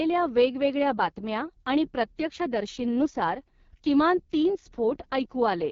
वेगवेगळ्या बातम्या आणि प्रत्यक्षदर्शींनुसार, किमान तीन स्फोट ऐकू आले.